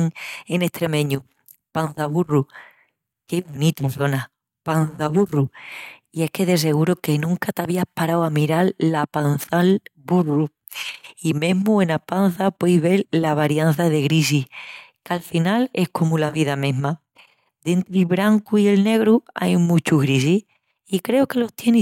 en estremeñu, pançaburru. Qué bonitu sona, pançaburru. I es que de seguru que nunca t'avías parau a miral la pança'l burru. I mesmu ena pança pueis vel la variança de grisis, qu'afinal es comu la vida mesma. Dentri'l brancu i el negru, ain muchus grisis, i creu que los tienis